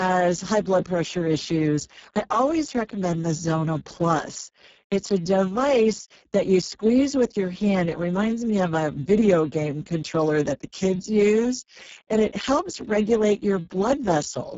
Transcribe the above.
has high blood pressure issues, I always recommend the Zona Plus. It's a device that you squeeze with your hand. It reminds me of a video game controller that the kids use, and it helps regulate your blood vessels.